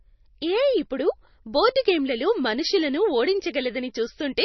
AI ఇప్పుడు board గేమ్లలో మనుషులను ఓడించగలదని చూస్తుంటే